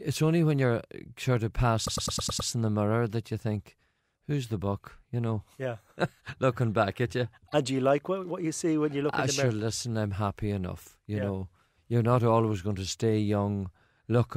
it's only when you're sort of passing the mirror that you think, who's the buck? You know. Yeah. looking back at you. And do you like what, what you see when you look at I the mirror? Sure, listen, I'm happy enough, you yeah. know you're not always going to stay young looking,